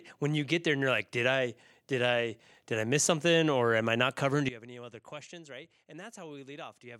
when you get there and you're like did i did i did i miss something or am i not covering do you have any other questions right and that's how we lead off do you have